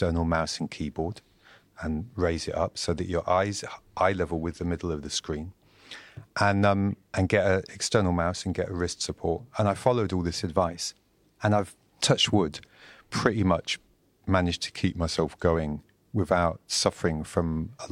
external mouse and keyboard and raise it up so that your eyes eye level with the middle of the screen. And um, and get an external mouse and get a wrist support. And I followed all this advice, and I've touched wood, pretty much managed to keep myself going without suffering from a